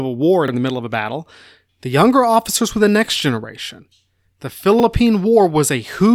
War in the middle of a battle, the younger officers were the next generation. The Philippine War was a who's